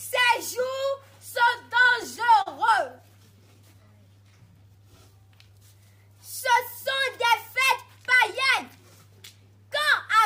Ces jours sont dangereux. Ce sont des fêtes païennes. Quand